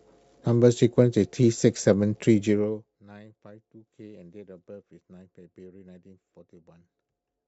Number Sequence is T six seven three zero nine five two K and date of birth is ninth February nineteen forty one